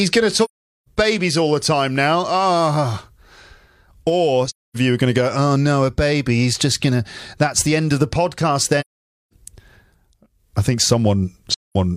he's going to talk babies all the time now. Ah. Oh. Or of you are going to go, oh no, a baby, he's just going to, that's the end of the podcast then, I think someone someone